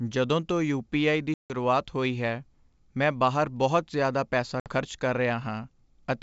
ਜਦੋਂ ਤੋਂ U. P. I. ਦੀ ਸ਼ੁਰੂਆਤ ਹੋਈ ਹੈ, ਮੈਂ ਬਾਹਰ ਬਹੁਤ ਜ਼ਿਆਦਾ ਪੈਸਾ ਖ਼ਰਚ ਕਰ ਰਿਹਾ ਹਾਂ ਅਤੇ